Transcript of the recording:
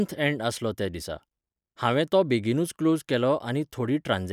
And आसलो त्या दिसा. हांवें तो बेगीनूच क्लोज केलो आनी थोडीं